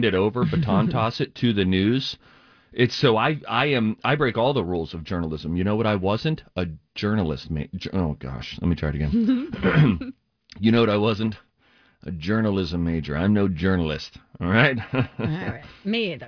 it over, baton toss it to the news. It's so I I am I break all the rules of journalism. You know what I wasn't? A journalist. Ma- oh gosh, let me try it again. you know what I wasn't? A journalism major. I'm no journalist. All right. all right. Me either.